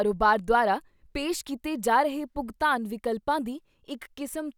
ਕਾਰੋਬਾਰ ਦੁਆਰਾ ਪੇਸ਼ ਕੀਤੇ ਜਾ ਰਹੇ ਭੁਗਤਾਨ ਵਿਕਲਪਾਂ ਦੀ ਇੱਕ ਕਿਸਮ